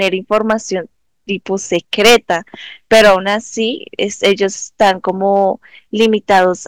información tipo secreta, pero aún así es- ellos están como limitados